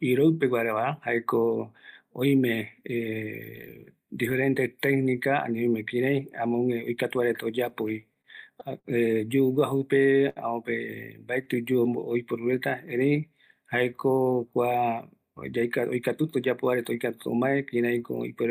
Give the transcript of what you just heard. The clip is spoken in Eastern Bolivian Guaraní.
iroɨpeguara oyeapo vaera, oïme oikuata kïraï oyeapo vaera, oïme yuuguajupegua, oïmevi oñeöpëiño va, jare öimevi maquina pe oyeapova, ëreï jaeko oyeapo